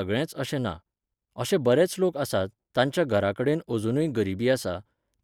सगळेंच अशें ना. अशे बरेच लोक आसात, तांच्या घराकडेन अजुनूय गरीबी आसा,